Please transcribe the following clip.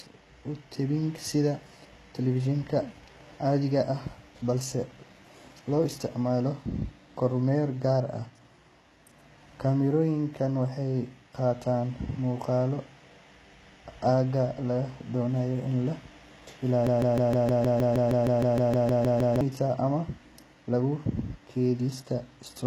u tebin sida telefishinka caadiga ah balse loo isticmaalo kormeer gaar ah. Kaamirooyinkaan waxay qabtaan muuqaalka aagga la doonayo in la ilaaliyo monitor ama lagu keydiyaa storage